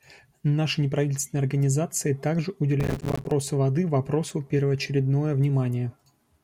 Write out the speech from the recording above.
Наши неправительственные организации так же уделяют вопросу воды вопросу первоочередное внимание.